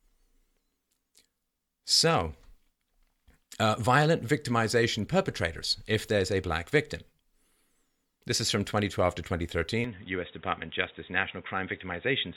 So, uh, violent victimization perpetrators, if there's a black victim. This is from 2012 to 2013, U.S. Department of Justice National Crime Victimization